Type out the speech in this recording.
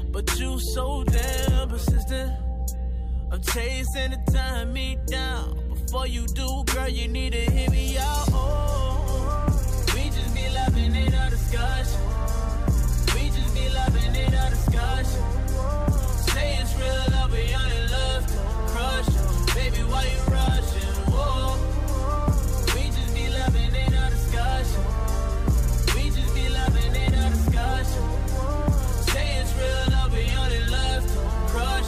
But you so damn persistent. I'm chasing the time me down. Before you do, girl, you need to hit me out. Oh.